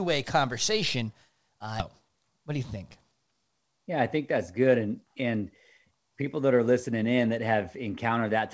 way conversation uh, go. What do you think? Yeah, I think that's good. And and people that are listening in that have encountered that